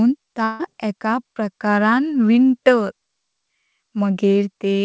ता एका प्रकारां विंतात। मगे ते